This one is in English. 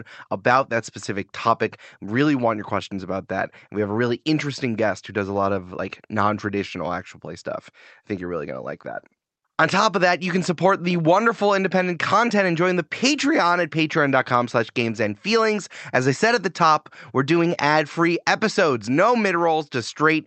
about that specific topic. Really want your questions about that. We have a really interesting guest who does a lot of like non traditional actual play stuff. I think you're really going to like that. On top of that, you can support the wonderful independent content and join the Patreon at patreon.com slash games and feelings. As I said at the top, we're doing ad-free episodes, no mid-rolls, just straight